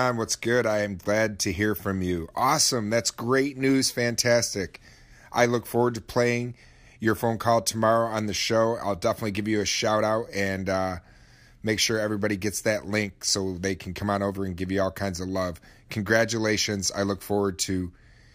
on? What's good? I am glad to hear from you. Awesome. That's great news. Fantastic. I look forward to playing your phone call tomorrow on the show. I'll definitely give you a shout out and uh, make sure everybody gets that link so they can come on over and give you all kinds of love. Congratulations. I look forward to